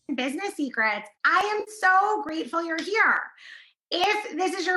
Business Secrets. I am so grateful you're here. If this is your